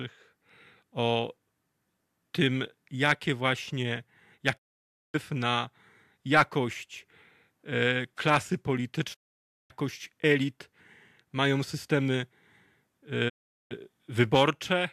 o tym, jakie właśnie, jaki na jakość e, klasy politycznej, jakość elit mają systemy e, wyborcze.